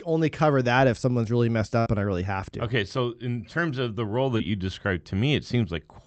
only cover that if someone's really messed up and I really have to. Okay, so in terms of the role that you described to me, it seems like